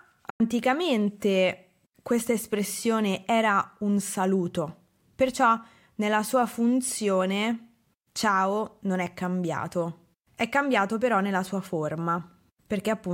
anticamente questa espressione era un saluto, perciò nella sua funzione ciao non è cambiato. È cambiato però nella sua forma, perché